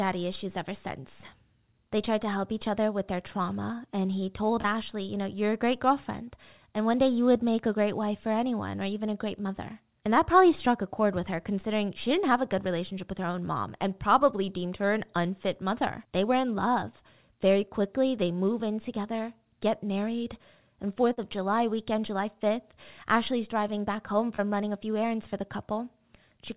daddy issues ever since. They tried to help each other with their trauma, and he told Ashley, You know, you're a great girlfriend, and one day you would make a great wife for anyone or even a great mother. And that probably struck a chord with her, considering she didn't have a good relationship with her own mom and probably deemed her an unfit mother. They were in love. Very quickly, they move in together, get married, and 4th of July weekend, July 5th, Ashley's driving back home from running a few errands for the couple. She